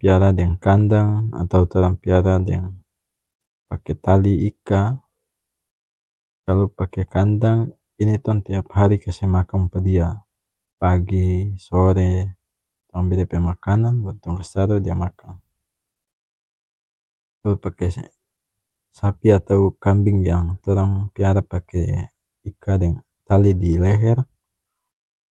piara deng kandang atau torang piara deng pake tali ika kalu pake kandang ini tong tiap hari kase makang pa dia pagi sore tong ambe dia pe makanan baru tong kase taru dia makang sapi atau kambing yang torang piara pake ika deng tali dileher